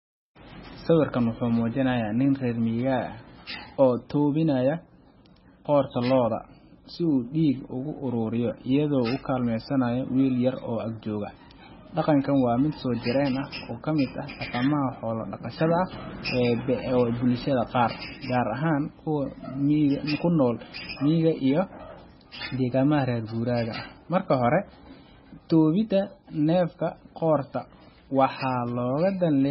Sawirkan waxa uu muujinayaa nin reer guuraa ah oo tobinaya qoorta lo’da si uu dhiig uga ururiyo, iyadoo uu kaalmeynayo wiil yar oo ag joog. Dhaqankan waa mid soojireen ah oo ka mid ah dhaqamada xoolo dhaqashada ee bulshada qaar, gaar ahaan kuwa ku nool miyiga iyo deegaanada reer guuraaga ah. Marka hore, toobinta neefka qoorta waxaa looga dan